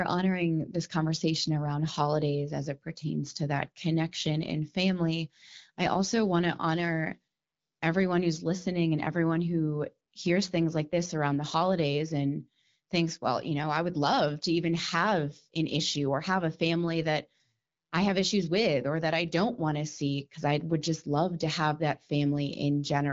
honoring this conversation around holidays as it pertains to that connection and family, I also want to honor everyone who's listening and everyone who hears things like this around the holidays and thinks, well, you know, I would love to even have an issue or have a family that I have issues with or that I don't want to see because I would just love to have that family in